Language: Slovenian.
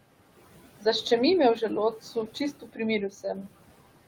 Zaščemi me v želodcu, čisto pri miru sem.